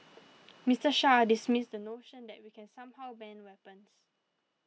Mister Shah dismissed the notion that we can somehow ban weapons